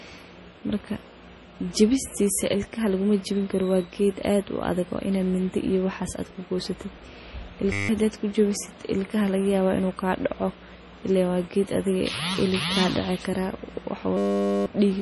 marka jawistisa ilkaha lagumajawini karo wa ged aad uadag wa in ad mindi iyo waxa kugoysid ilkaha hda kujiwsid ilkaha ayu kajawini